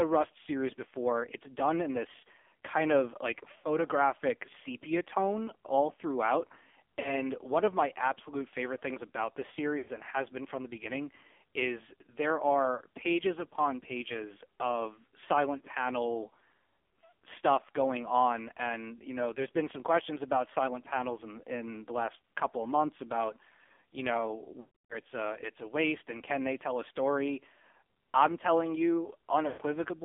the Rust series before, it's done in this kind of like photographic sepia tone all throughout. And one of my absolute favorite things about this series and has been from the beginning is there are pages upon pages of silent panel stuff going on and you know there's been some questions about silent panels in in the last couple of months about you know whether it's a it's a waste and can they tell a story i'm telling you unequivocally